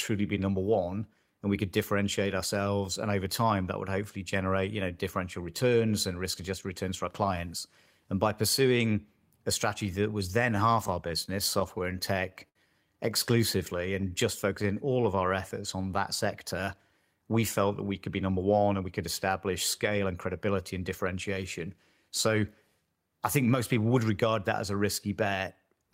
truly be number one and we could differentiate ourselves. And over time, that would hopefully generate, you know, differential returns and risk adjusted returns for our clients. And by pursuing a strategy that was then half our business, software and tech, exclusively and just focusing all of our efforts on that sector, we felt that we could be number one and we could establish scale and credibility and differentiation. So I think most people would regard that as a risky bet.